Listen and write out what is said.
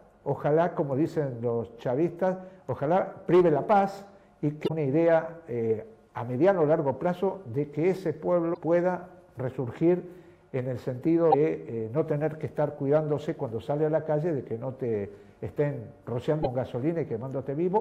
ojalá, como dicen los chavistas, ojalá prive la paz y que una idea eh, a mediano o largo plazo de que ese pueblo pueda resurgir en el sentido de eh, no tener que estar cuidándose cuando sale a la calle de que no te estén rociando con gasolina y quemándote vivo,